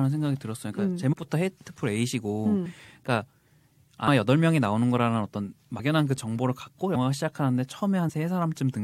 생각이 들었어요. 그러니까 음. 제목부터 헤이트풀 에이시고, 음. 그러니까 아, 영화 8 명이 나오는 거라는 어떤 막연한 그 정보를 갖고 영화가 시작하는데 처음에 한 세 사람쯤